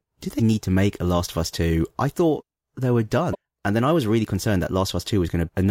do they need to make a Last of Us 2? I thought they were done. And then I was really concerned that Last of Us 2 was going to